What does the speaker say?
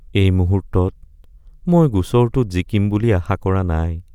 এই মুহূৰ্তত মই গোচৰটোত জিকিম বুলি আশা কৰা নাই